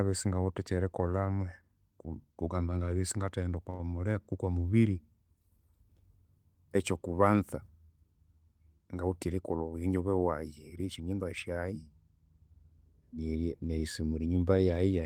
isingawithe ekyerikolhamu, kukagamba ngamabya isingathaghenda okwamuli okwamubiri, ekyokubanza ngawithe erikolha obuyonjo bwewayi. Eryoya esyanjimba syayi neri nerisumura enyumba yayi